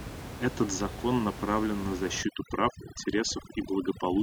Этот закон направлен на защиту прав, интересов и благополучия